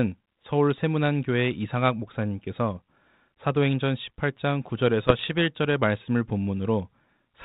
서울 세문안교회 이상학 목사님께서 사도행전 18장 9절에서 11절의 말씀을 본문으로